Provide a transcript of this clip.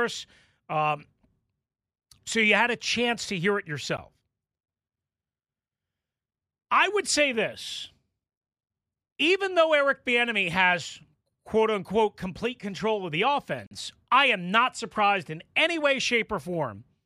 us. Um, so you had a chance to hear it yourself. I would say this even though Eric Bieniemy has quote unquote complete control of the offense, I am not surprised in any way, shape, or form.